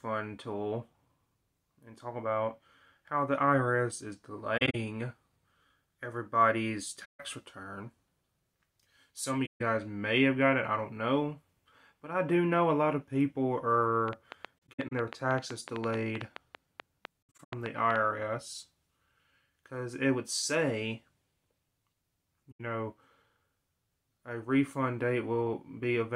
refund tool and talk about how the IRS is delaying everybody's tax return. Some of guys may have got it, I don't know. But I do know a lot of people are getting their taxes delayed from the IRS because it would say, you know, a refund date will be